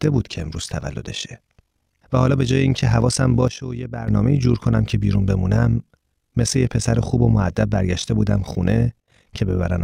بود که امروز تولدشه و حالا به جای اینکه حواسم باشه و یه برنامه جور کنم که بیرون بمونم مثل یه پسر خوب و معدب برگشته بودم خونه که ببرنم